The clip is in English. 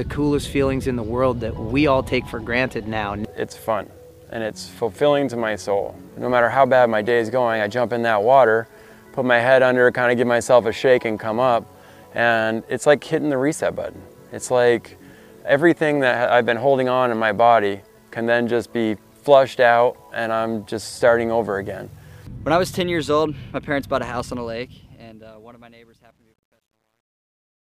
the coolest feelings in the world that we all take for granted now. It's fun and it's fulfilling to my soul. No matter how bad my day is going, I jump in that water, put my head under, kind of give myself a shake and come up. And it's like hitting the reset button. It's like everything that I've been holding on in my body can then just be flushed out and I'm just starting over again. When I was 10 years old, my parents bought a house on a lake and uh, one of my neighbors happened to be a professional water skier.